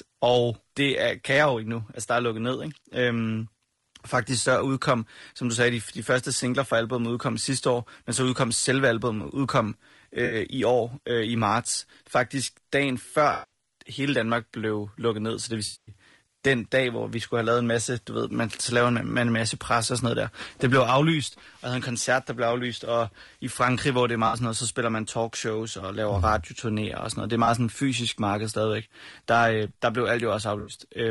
og det er, kan jeg jo ikke nu. Altså der er lukket ned, ikke? Øhm, faktisk så udkom, som du sagde, de, de første singler fra albumet udkom sidste år, men så udkom selve albumet udkom øh, i år, øh, i marts. Faktisk dagen før, at hele Danmark blev lukket ned, så det vil den dag, hvor vi skulle have lavet en masse, du ved, man, så laver man, man en masse pres og sådan noget der. Det blev aflyst, og jeg havde en koncert, der blev aflyst, og i Frankrig, hvor det er meget sådan noget, så spiller man talkshows og laver mm. radioturnéer og sådan noget. Det er meget sådan en fysisk marked stadigvæk. Der, øh, der blev alt jo også aflyst.